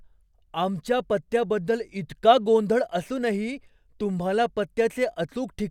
आमच्या पत्त्याबद्दल इतका गोंधळ असूनही तुम्हाला पत्त्याचे अचूक